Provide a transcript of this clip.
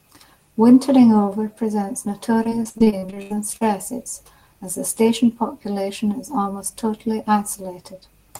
Wintering-over presents notorious dangers and stresses, as the station population is almost totally isolated.